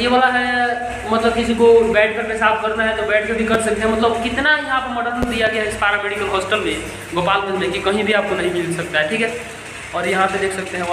ये वाला है मतलब किसी को बैठ कर पेशाब करना है तो बैठ कर भी कर सकते हैं मतलब कितना यहाँ पर मॉडर्न दिया गया है इस पारा मेडिकल हॉस्टल में गोपालगंज में कि कहीं भी आपको नहीं मिल सकता है ठीक है और यहाँ पे देख सकते हैं